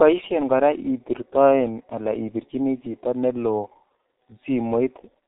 iboishe kora ibirtoen ton aka ibicjini chito nelo simoit